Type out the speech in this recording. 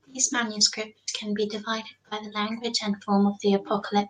These manuscripts can be divided by the language and form of the Apocalypse